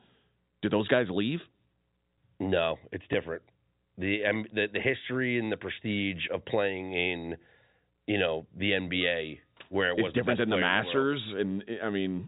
Do those guys leave? No, it's different. The, um, the the history and the prestige of playing in, you know, the NBA where it it's was different the than the Masters, the and I mean,